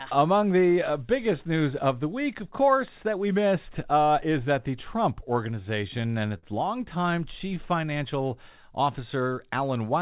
Among the uh, biggest news of the week, of course, that we missed uh, is that the Trump organization and its longtime chief financial officer, Alan